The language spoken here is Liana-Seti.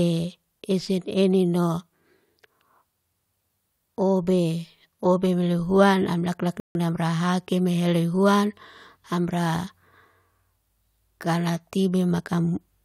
Eset eni noa obe. Obe me loy huan, ham laklak namra hakeme heloy huan ham raa. Kala tibe makam